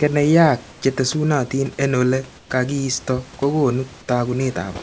Keneyaak che tesunatin en ole kakiisto kokoonu taakunetab